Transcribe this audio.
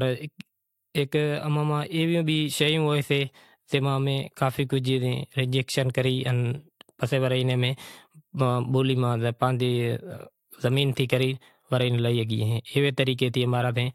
ہک اماں ماں ایویوں بھی شیوں ہوئیسیں جے ماں کافی رجیکشن کرے پسے ایوے طریقے تی امارا